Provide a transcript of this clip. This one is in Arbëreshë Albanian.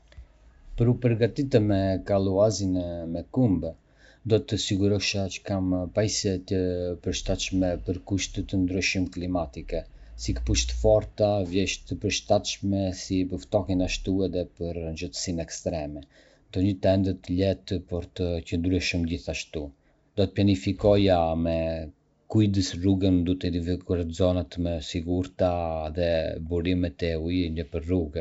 Për me u përgatitë me kalu Azinë me këmbë, do të sigurohesha që kam pajisje të përshtatshme për kushte të ndryshme klimatike, si këpucë të fortë, veshje të përshtatshme si për ftohtin ashtu edhe për nxehtësinë ekstreme, dhe një tendë të lehtë por të qëndrueshme. Gjithashtu, do të planifikoja me kujdes rrugën, duke identifikuar zonat më të sigurta dhe burimet e ujit nëpër rrugë.